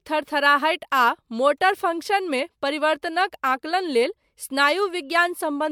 थरथराहटि आ मोटर फङ्कशनमे परिवर्त्तनक आकलन लेल, स्नायु विज्ञान सम्बन्धी